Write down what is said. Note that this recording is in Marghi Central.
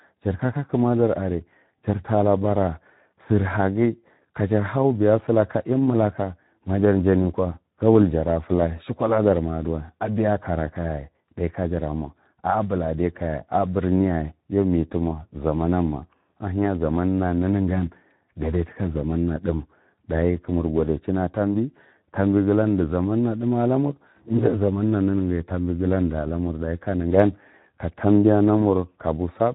Jarkaka kumma dar are, jar tara bara sir haghi silaka imelaka ma jar jahniko ga wul jara fella shekolla dara ma aduwa abeya ako kara kayas tháh kajara mo a buladikaye a briniyaye yau me timo zaman manma ahenya zaman na thúus dachi ka mur godichin a ka tambi tambi ngalan di zaman thúm ala muri ja zaman na neneganye tambi ngalandi ala mur dachi kanegan kambi na mur kabugahbul